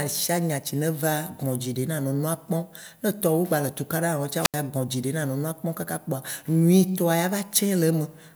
nyasianya ci ne va gbɔ̃dziɖi na nɔ nua kpɔm, ne tɔwowo gba le tukaɖa wɔm tsã gbɔ̃ dzi ɖi na nɔ nua kpɔm kaka kpoa, nyuitɔa ya va tsĩ le eme